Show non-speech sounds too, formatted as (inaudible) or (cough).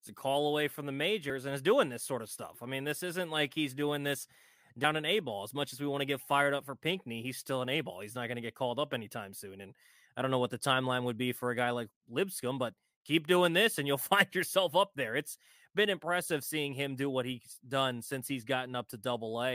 a call away from the majors and is doing this sort of stuff. I mean, this isn't like he's doing this down in A ball. As much as we want to get fired up for Pinckney, he's still in A ball. He's not going to get called up anytime soon. And I don't know what the timeline would be for a guy like Lipscomb, but keep doing this and you'll (laughs) find yourself up there. It's been impressive seeing him do what he's done since he's gotten up to double A.